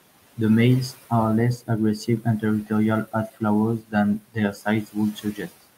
The males are less aggressive and territorial at flowers than their size would suggest.